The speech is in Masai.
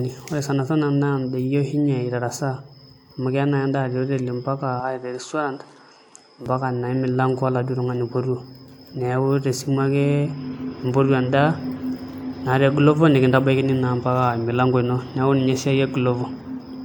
ore sanasana naa daiki oshinye itarasaa. Amu keya nai endaa te oteli ampaka ashua te restaurant, mpaka naa emilanko oladuo tung'ani oipotuo. Neeku tesimu ake impotu endaa, naa te Glovo, nikintabaikini naa mpaka emilanko ino. Neeku ninye esiai e Glovo.